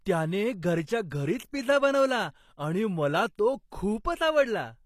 त्याने घरच्या घरीच पिझ्झा बनवला आणि मला तो खूपच आवडला.